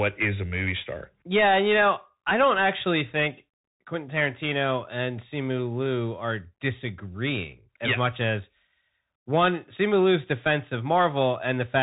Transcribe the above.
is a movie star? Yeah. You know, I don't actually think Quentin Tarantino and Simu Liu are disagreeing as yeah. much as one Simu Liu's defense of Marvel and the fact